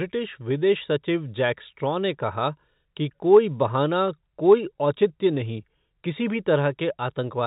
British विदेश सचिव Jack Straw ने कहा कि "कोई बहाना, कोई औचित्य नहीं, किसी भी तरह के आतंकवाद